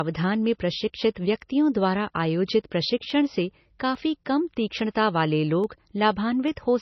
प्रावधान में प्रशिक्षित व्यक्तियों द्वारा आयोजित प्रशिक्षण से काफी कम तीक्ष्णता वाले लोग लाभान्वित हो